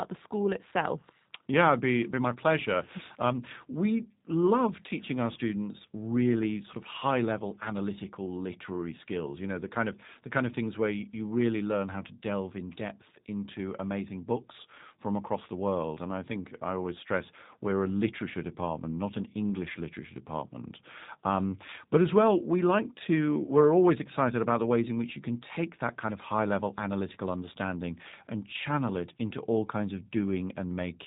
the school itself? Yeah, it'd be, be my pleasure. Um, we love teaching our students really sort of high level analytical literary skills you know the kind of the kind of things where you really learn how to delve in depth into amazing books from across the world and i think i always stress we're a literature department not an english literature department um, but as well we like to we're always excited about the ways in which you can take that kind of high level analytical understanding and channel it into all kinds of doing and making